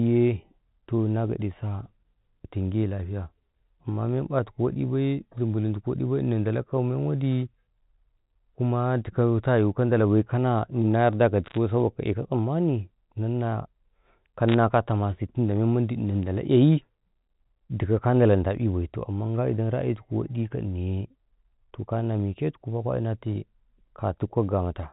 to na giɗesi a tingi waɗi ba zumbulum tuku waɗi bai ini ndalaka men waɗi ku ekatau ɗikau kane ndalabai kana ini na yarda ka ɗikabai sabokau eka tsammani nanna kanna ka tamasi tinda memandi ini nda eyi dika ka ndalanta ƃibai da ra'ayituku waɗi kanniye kwaina meke tuku katuku ka gamata